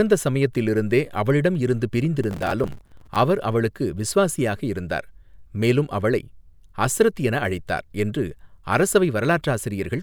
பிறந்த சமயத்தில் இருந்தே அவளிடம் இருந்து பிரிந்திருந்தாலும், அவர் அவளுக்கு விசுவாசியாக இருந்தார், மேலும் அவளை ஹஸ்ரத் என அழைத்தார் என்று அரசவை வரலாற்றாசிரியர்கள்